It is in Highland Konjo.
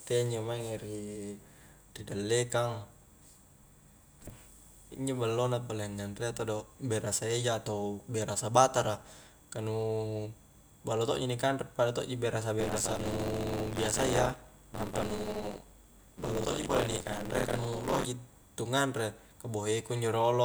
injo mange ri dellekang injo ballo na pole nganrea odo, berasa eja atau berasa batara ka nu ballo to ji ni kanre pada to'ji berasa-berasa nu biasayya, nampa nu ballo to'ji pole ni kanre ka nu lohe ji tu nganre ka boheku injo riolo